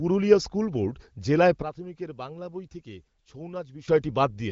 Purulia school board জেলায় প্রাথমিকের বাংলা বই থেকে ছৌনাচ বিষয়টি বাদ